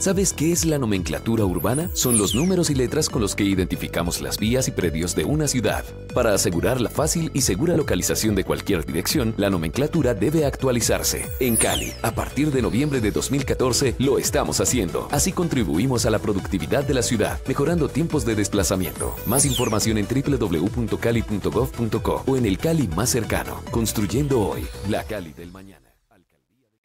¿Sabes qué es la nomenclatura urbana? Son los números y letras con los que identificamos las vías y predios de una ciudad. Para asegurar la fácil y segura localización de cualquier dirección, la nomenclatura debe actualizarse. En Cali, a partir de noviembre de 2014, lo estamos haciendo. Así contribuimos a la productividad de la ciudad, mejorando tiempos de desplazamiento. Más información en www.cali.gov.co o en el Cali más cercano. Construyendo hoy, la Cali del mañana. Alcaldía de